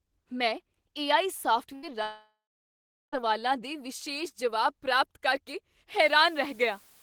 ਮੈਂ A I software ਸਵਾਲਾਂ ਦੇ ਵਿਸ਼ੇਸ਼ ਜਵਾਬ ਪ੍ਰਾਪਤ ਕਰਕੇ ਹੈਰਾਨ ਰਹਿ ਗਿਆ।